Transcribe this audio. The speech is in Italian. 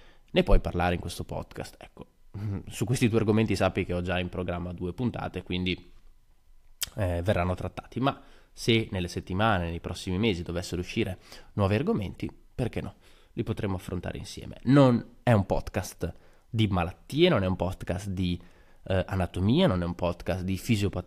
ne puoi parlare in questo podcast. Ecco, su questi due argomenti sappi che ho già in programma due puntate, quindi eh, verranno trattati, ma se nelle settimane, nei prossimi mesi dovessero uscire nuovi argomenti, perché no? li potremo affrontare insieme. Non è un podcast di malattie, non è un podcast di eh, anatomia, non è un podcast di fisiopatologia,